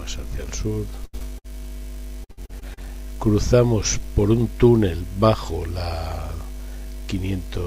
hacia el sur, cruzamos por un túnel bajo la 500,